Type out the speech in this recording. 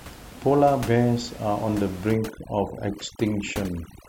polar bears are on the brink of extinction